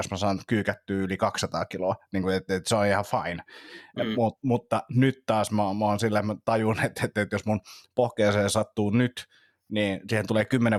jos mä saan kyykättyä yli 200 kiloa, niin kuin, että, että se on ihan fine. Mm. Mut, mutta nyt taas mä, mä oon sillä, mä tajun, että, että, että jos mun pohkeeseen sattuu nyt niin siihen tulee kymmenen